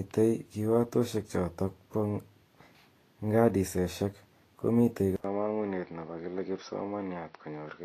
mamotei kiwatoshek chotok ba ngadiseshek , komitei kamangunet nepo kila kipsomaniat konyor